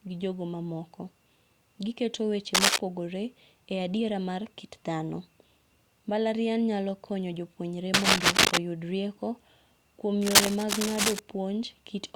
gi jogo mamoko. Giketo weche mopogore e adiera mar kit dhano. Mbalariany nyalo konyo jopuonjre mondo oyud rieko kuom yore mag ng'ado puonj kit